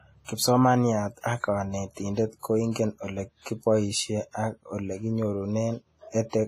Kipsomaniat ak kanetindet koingen ole kipoishe ak ole kinyorune EdTech